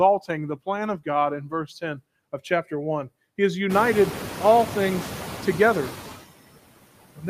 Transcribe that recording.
exalting the plan of God in verse 10 of chapter 1. He has united all things together. And